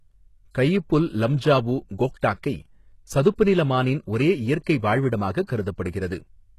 கயிபுல் லம்ஜாஊ, கோக்டாக்கை, சதுப்புநில மானின் ஒரே இயற்கை வாழ்விடமாகக் கருதப்படுகிறது.